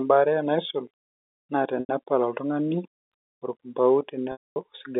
ebaare naisul naa tenepal oltungani orkumpau tenebo osigara